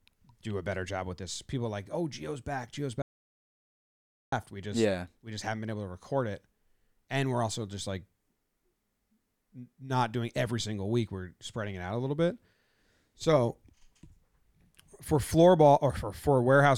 do a better job with this. People like, oh, Geo's back, Geo's back, left. We just yeah, we just haven't been able to record it, and we're also just like not doing every single week. We're spreading it out a little bit. So for floorball or for for warehouse